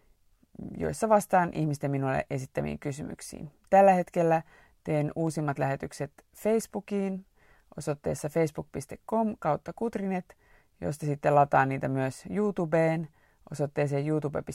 joissa vastaan ihmisten minulle esittämiin kysymyksiin. Tällä hetkellä teen uusimmat lähetykset Facebookiin osoitteessa facebook.com kautta kutrinet, josta sitten lataan niitä myös YouTubeen osoitteeseen